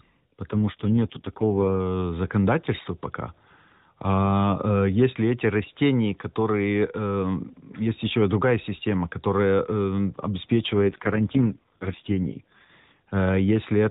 потому что нету такого законодательства пока. А э, если эти растения, которые... Э, есть еще другая система, которая обеспечивает карантин растений – Э, если